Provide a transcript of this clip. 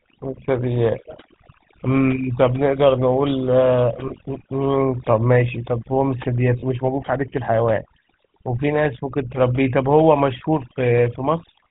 مش ثدييات امم طب نقدر نقول آه، أمم، أمم، طب ماشي طب هو مش ثدييات ومش موجود في حديقة الحيوان وفي ناس ممكن تربيه طب هو مشهور في في مصر